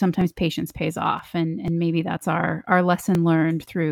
sometimes patience pays off and and maybe that's our our lesson learned through